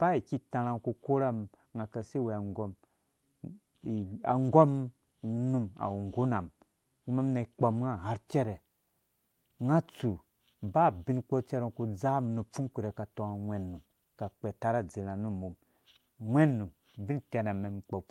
ki itarha ungo uki ikora umum unga aka asi iwea angɔm angɔmmum unum awu nggunamum kuma ina ikpɔm unga har icɛrɛ unga atsu ba ubinkpɔ cɛrɛ ungo uku idzaa umum nu upfung kpire aka atɔnga ungwɛ num aka akpa atare adzirh nu umu ungwɛ num ubin itɛname mum kpɔ nu